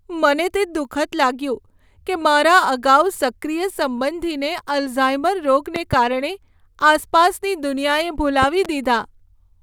મને તે દુખદ લાગ્યું કે મારા અગાઉ સક્રિય સંબંધીને અલ્ઝાઈમર રોગને કારણે આસપાસની દુનિયાએ ભૂલાવી દીધા.